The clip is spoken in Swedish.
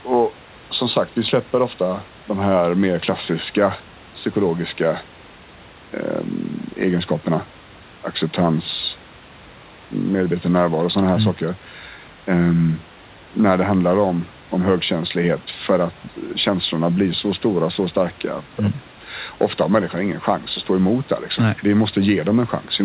och som sagt, vi släpper ofta de här mer klassiska psykologiska eh, egenskaperna. Acceptans, medveten närvaro och sådana här mm. saker. Um, när det handlar om, om högkänslighet för att känslorna blir så stora, så starka att, mm. att ofta har människan ingen chans att stå emot det. Liksom. Vi måste ge dem en chans. Vi